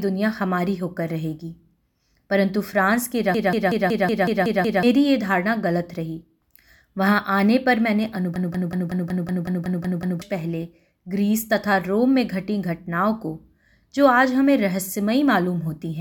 दुनिया हमारी होकर रहेगी परंतु फ्रांस के मेरी ये धारणा गलत रही वहाँ आने पर मैंने अनुभव पहले ग्रीस तथा रोम में घटी घटनाओं को जो आज हमें रहस्यमयी मालूम होती